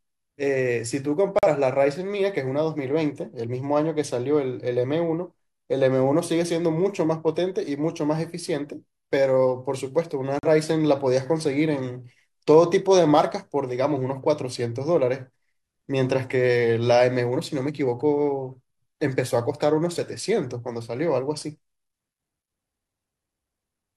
eh, si tú comparas la Ryzen mía, que es una 2020, el mismo año que salió el, el M1, el M1 sigue siendo mucho más potente y mucho más eficiente, pero por supuesto, una Ryzen la podías conseguir en todo tipo de marcas por, digamos, unos 400 dólares. Mientras que la m uno si no me equivoco, empezó a costar unos 700 cuando salió, algo así.